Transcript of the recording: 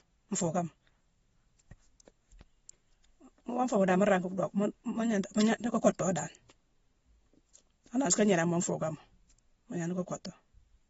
mmokama-nfuukama. Han mu wonfuma dan mu ringi-dock-mu-mu-gninté-gninté ka kottu dan. A nansi ka gnéénamo nfuu kama. Mu gninta ka kotto.